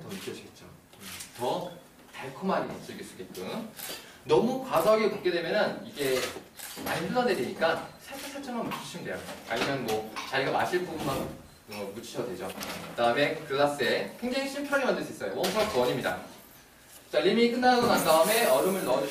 더 느껴지겠죠. 더 달콤하게 즐길 수 있게끔 너무 과도하게 붓게 되면은 이게 많이 흘러내리니까 살짝 살짝만 묻히시면 돼요. 아니면 뭐 자기가 마실 부분만 이거 어, 묻히셔도 되죠. 그 다음에 글라스에 굉장히 심플하게 만들 수 있어요. 원컵 원입니다 자, 림이 끝나고 난 다음에 얼음을